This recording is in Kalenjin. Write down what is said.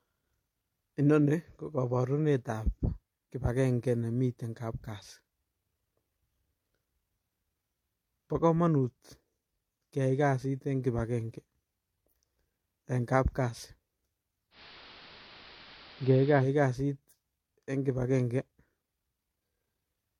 Inonii ko koborunetab kibakeng'e nemiten kapkasi, bokomonut keyai kasit en kibakeng'e en kapkasi, ng'eyai kasit